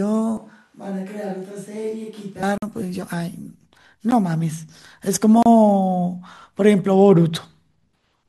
escribió, van a crear otra serie, quitaron, pues yo, ay, no mames, es como, por ejemplo, Boruto,